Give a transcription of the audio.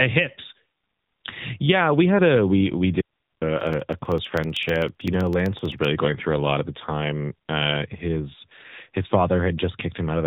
uh, hips. Yeah, we had a we we did a, a, a close friendship. You know, Lance was really going through a lot at the time. Uh, his his father had just kicked him out of